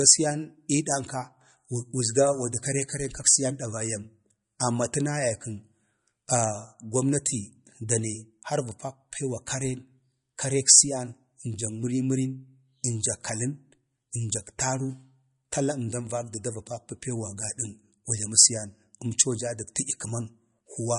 siyan ii danka wuzga kare karek siyan davaiyyam, amma tənayay kən gomnati dane har va pakpee əmdanəngwa karen, karek siyan, ənjan mirimirin ənja kalən ənjak tarun tala əmda vabdau əmda va pakpeewa gadan wajləmə siyan 3mco daa dək tədya kəman huwa